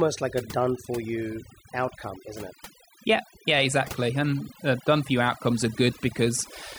almost like a done for you outcome, isn't it? Yeah, yeah, exactly. And uh, done for you outcomes are good because,